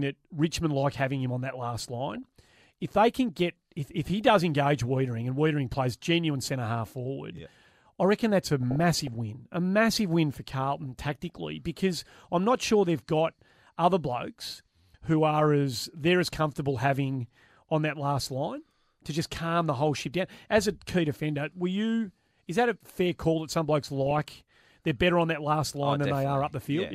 that Richmond like having him on that last line. If they can get, if, if he does engage Weitering and Weitering plays genuine centre half forward. Yeah. I reckon that's a massive win, a massive win for Carlton tactically, because I'm not sure they've got other blokes who are as they're as comfortable having on that last line to just calm the whole ship down. As a key defender, were you is that a fair call that some blokes like they're better on that last oh, line oh, than they are up the field?